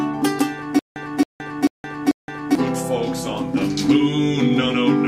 put folks on the moon.